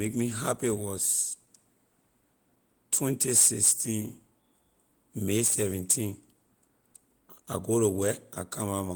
make me happy was twenty sixteen may seventeen I go to work I come bah my